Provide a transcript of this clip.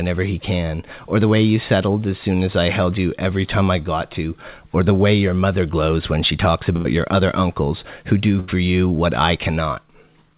whenever he can, or the way you settled as soon as I held you every time I got to, or the way your mother glows when she talks about your other uncles who do for you what I cannot.